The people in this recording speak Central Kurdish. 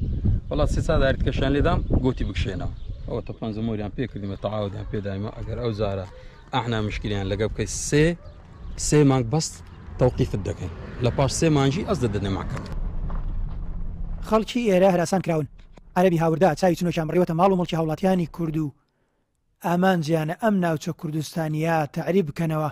وڵات سێ سادارت کەشان لێدام گوتی بکشێنەوە ئەوە تا پ مۆریان پێکردیمە تەعاودیان پێدایمە ئەگەر ئەو زارە ئاحنا مشکلیان لەگە بکەی سێ سێ مانگ بەست تەوقیفت دەکەین لە پاش سێ مانجی ئەس دەدەنێ ماکەن خەڵکی ئێرە هەراسان کراون عەربی هاوردا چاوی چنۆکیان بڕێوەتە ماڵ و مڵکی هاوڵاتیانی کورد و ئامان جیانە ئەم ناوچە کوردستانیا تعری بکەنەوە